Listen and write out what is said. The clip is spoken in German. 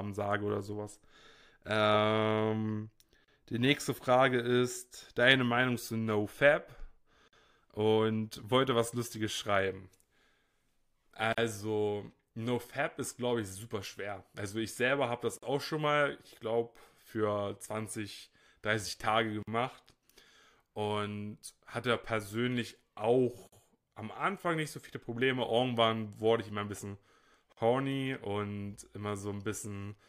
sage oder sowas. Ähm, die nächste Frage ist deine Meinung zu NoFab und wollte was Lustiges schreiben. Also, NoFab ist, glaube ich, super schwer. Also, ich selber habe das auch schon mal, ich glaube, für 20, 30 Tage gemacht und hatte persönlich auch am Anfang nicht so viele Probleme. Irgendwann wurde ich immer ein bisschen horny und immer so ein bisschen